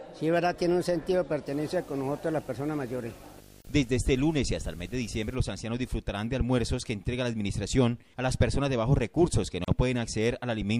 sí, verdad, tiene un sentido de pertenencia con nosotros, las personas mayores. Desde este lunes y hasta el mes de diciembre, los ancianos disfrutarán de almuerzos que entrega la administración a las personas de bajos recursos que no pueden acceder al alimento